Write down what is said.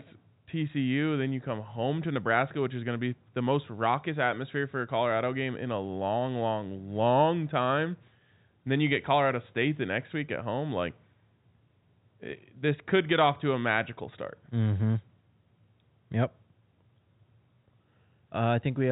TCU, then you come home to Nebraska, which is going to be the most raucous atmosphere for a Colorado game in a long, long, long time. And then you get Colorado State the next week at home. Like, it, eh, this could get off to a magical start. Mm-hmm. Yep. Uh, I think we